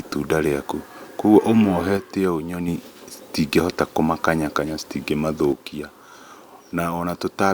itunda rĩaku. Koguo ũmohete ũguo nyoni citingĩhota kũmakanyakanya citingĩmathũkia. Na ona tũtambi